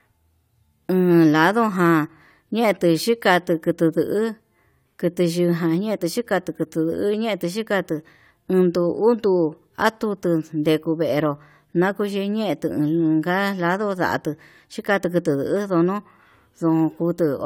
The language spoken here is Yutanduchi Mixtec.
uun lado ján ñetuu xhikatuu kutuu tutu, kutu ñujan ñeto xhikatu tukutu hu ñetuu xhikatu, unto unto atutu ndekuveró nakuniyeto unka lando lato xhikutu endó no'o, ndon kutu